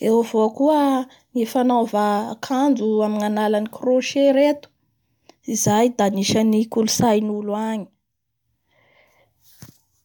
eo avao koa ny fanaoava ankanjo amin'ny aalan'ny croché reto izay da anisany kolontsain'olo angy.